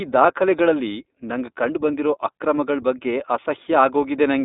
ದಾಖಲೆಗಳಲ್ಲಿ ನಂಗ್ ಕಂಡ್ಬಂದಿರೋ ಅಕ್ರಮಗಳ್ ಬಗ್ಗೆ ಅಸಹ್ಯ ಆಗೋಗಿದೆ ನಂಗೆ.